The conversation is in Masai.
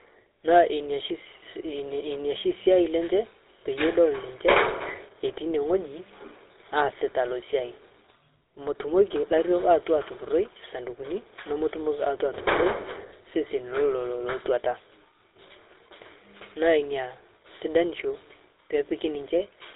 naa niashi siyai lenche peyie edol ninche etii nieng'oji asita nia siyai motumoki lariok ayetu atupuroi sandukuni nomotumoki ayetu atupuroi seseni lolo lotuata naa nia sidanisho pepiki ninche